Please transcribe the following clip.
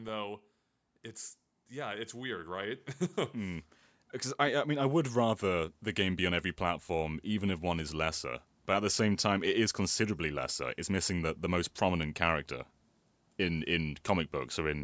though it's yeah, it's weird, right? Hmm. Because I, I mean, I would rather the game be on every platform, even if one is lesser. But at the same time, it is considerably lesser. It's missing the, the most prominent character in in comic books or in